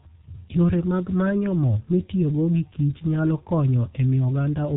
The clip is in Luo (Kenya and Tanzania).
Yore mag manyo mor mitiyogo gi Kich nyalo konyo e miyo oganda